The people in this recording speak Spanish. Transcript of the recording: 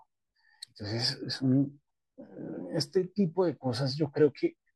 Entonces, es un, este tipo de cosas yo creo que